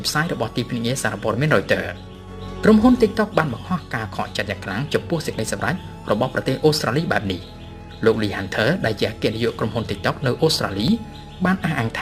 ផ្សាយរបស់ទីភ្នាក់ងារសារព័ត៌មាន Reuters ក្រុមហ៊ុន TikTok បានបង្ហោះការខកចិត្តយ៉ាងខ្លាំងចំពោះសេចក្តីសម្រេចរបស់ប្រទេសអូស្ត្រាលីបែបនេះលោក Lee Hunter ដែលជាអគ្គនាយកក្រុមហ៊ុន TikTok នៅអូស្ត្រាលីបានអះអាងថ